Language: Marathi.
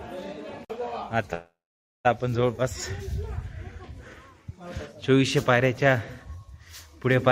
आता आपण जवळपास चोवीसशे पायऱ्याच्या पुढे